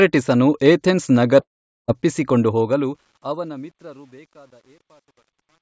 ಅನು Athens ನಗರದಿಂದ ತಪ್ಪಿಸಿಕೊಂಡು ಹೋಗಲು ಅವನ ಮಿತ್ರರು ಬೇಕಾದ ಏರ್ಪಾಟುಗಳನ್ನು ಮಾಡಿದರು